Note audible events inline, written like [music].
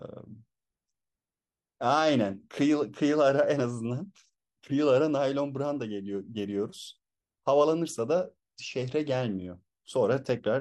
aynen kıyı, kıyılara en azından [laughs] kıyılara naylon branda geliyor geliyoruz. Havalanırsa da şehre gelmiyor. Sonra tekrar